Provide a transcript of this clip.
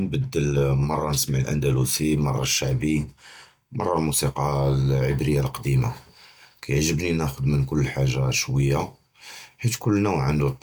נְבְּדַּל אֵה מַרָּה, נִסְמַע אֶל-אַנְדְּלוּסִי, מַרָּה אֶל-שַׁבַּאי, מַרָּה אֶל-מוּסִיקָה אֶל-עִבְרִיָה אֶל-קַדִימָה. כַּיַּעְגְּבּנִי נִיכּוּד מִן כֻּל שִׁיּוּ, חַיַּת כֻּּל נְווְע עَنْדוּ